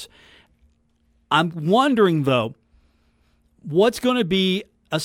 I'm wondering, though, what's going to be a